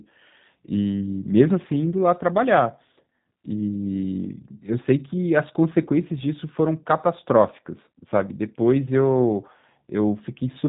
E mesmo assim indo lá trabalhar. E eu sei que as consequências disso foram catastróficas, sabe? Depois eu eu fiquei super